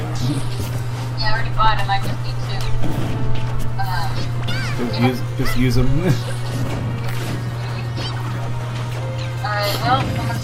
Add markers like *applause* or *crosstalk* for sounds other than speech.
Just use, just use them. *laughs* Alright, well.